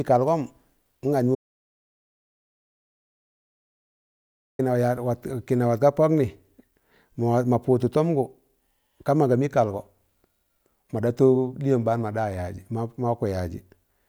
kalgọm an anj mum kịna yar wat ga pakni ̣mọ wad pụụd tụ tọmgụ, ka maga mị kalgọ maɗa tob ɗịyọm ɓaan mọɗa yaajị,